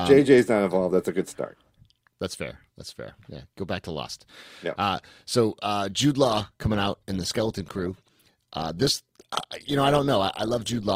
um, JJ's not involved. That's a good start. That's fair. That's fair. Yeah, go back to Lost. Yeah. Uh, so uh, Jude Law coming out in the Skeleton Crew. Uh, this, uh, you know, I don't know. I, I, love Jude